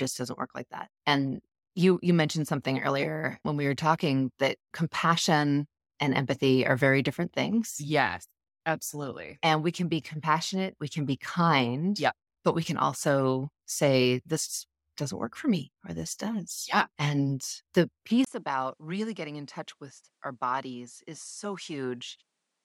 just doesn't work like that. And you you mentioned something earlier when we were talking that compassion and empathy are very different things. Yes, absolutely. And we can be compassionate, we can be kind. Yep. But we can also say this doesn't work for me or this does. Yeah. And the piece about really getting in touch with our bodies is so huge.